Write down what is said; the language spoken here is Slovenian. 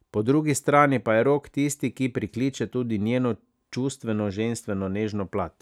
Po drugi strani pa je Rok tisti, ki prikliče tudi njeno čustveno, ženstveno, nežno plat.